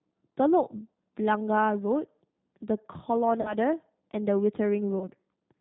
Telok Blangah Road The Colonnade and the Wittering Road